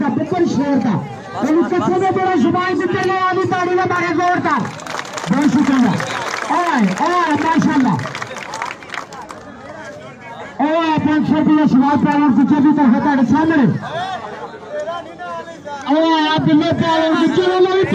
का पिपर शेर का और कच्चे में बड़ा सुभान जी के वाली ताड़ी में मारे जोर का बहुत शुक्रिया ओए ओए माशाल्लाह ओए 500 रुपया सुभान पहलवान गुज्जर जी तरफ तुम्हारे सामने ओए आप बिल्ले पहलवान गुज्जर वाला भी